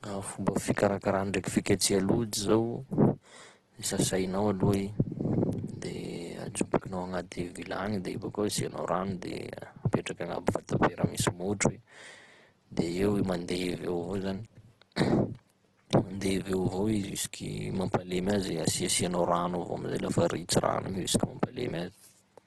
Fomba fikarakara ndraiky fiketreha lojy zao: sasainao aloha i, de ajobokinao agnaty vilagny, de bakeo asianao rano, de apetraka agnabo fatampera misy motro i, de eo i mandevy eo avao zany, mandevy eo avao i jusky mampalemy azy asiasianao rano avao am'zay lafa ritra rano igny juska mampalemy azy.